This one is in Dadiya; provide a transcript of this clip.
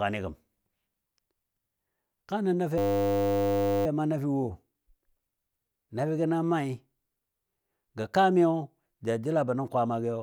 kəgani gəm. Kaa nə nafɨ a maa nafɨ wo. Nafɨ gəna mai gɔ kaamiyo ja jəlabɔ nən Kwaamagɔ,